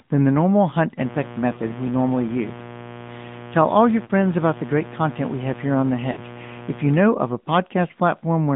than the normal hunt and peck method we normally use. Tell all your friends about the great content we have here on The Hedge. If you know of a podcast platform we're